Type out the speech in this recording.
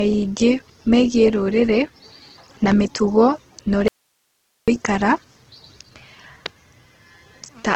maingĩ megiĩ rũrĩrĩ na mĩtugo na ũrĩa gũikara, ta